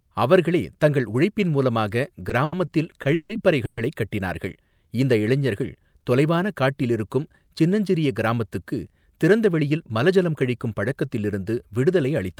அவர்களே தங்கள் உழைப்பின் மூலமாக கிராமத்தில் கழிப்பறைகளைக் கட்டினார்கள், இந்த இளைஞர்கள் தொலைவான காட்டில் இருக்கும் சின்னஞ்சிறிய கிராமத்துக்கு திறந்த வெளியில் மலஜலம் கழிக்கும் பழக்கத்திலிருந்து விடுதலை